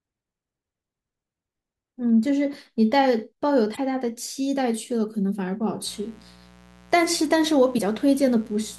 嗯，就是你带抱有太大的期待去了，可能反而不好吃。但是，但是我比较推荐的不是，